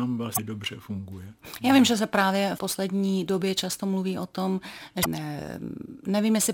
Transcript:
tam vlastně dobře funguje. Já vím, že se právě v poslední době často mluví o tom, eh, nevím, jestli